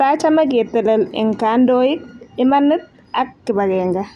katachame ketelel eng kandoik ,imanit ak kipagenge